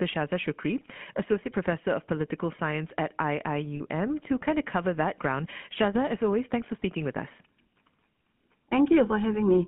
Syaza Shukri, associate professor of political science at IIUM, to kind of cover that ground. Syaza, as always, thanks for speaking with us. Thank you for having me.